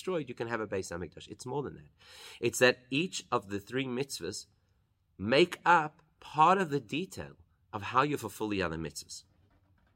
destroyed, you can have a beis amikdash. It's more than that. It's that each of the three mitzvahs make up part of the detail of how you fulfill the other mitzvahs.